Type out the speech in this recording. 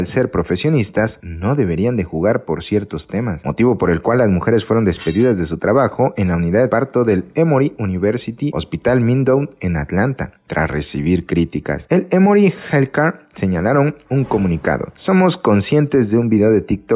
al ser profesionistas no deberían de jugar por ciertos temas, motivo por el cual las mujeres fueron despedidas de su trabajo en la unidad de parto del Emory University Hospital Mindown en Atlanta, tras recibir críticas. El Emory Healthcare señalaron un comunicado. Somos conscientes de un video de TikTok